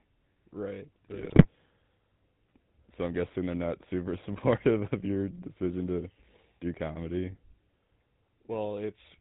Right. right. Yeah. So I'm guessing they're not super supportive of your decision to do comedy. Well, it's